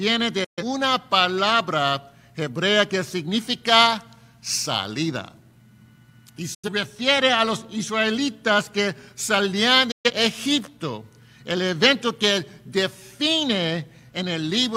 de una palabra hebrea que significa salida. Y se refiere a los israelitas que salían Egipto, el evento que define en el libro